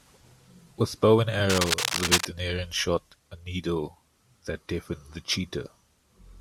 With bow and arrow the veterinarian shot a needle that deafened the cheetah.